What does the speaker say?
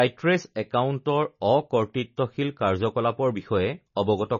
চাইট্ৰেছ একাউণ্টৰ অকৰ্তৃত্বশীল কাৰ্য্যকলাপৰ বিষয়ে অৱগত